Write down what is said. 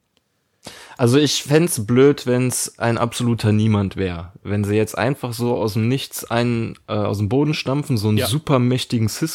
also ich fände blöd, wenn's ein absoluter Niemand wäre. Wenn sie jetzt einfach so aus dem Nichts einen äh, aus dem Boden stampfen, so einen ja. mächtigen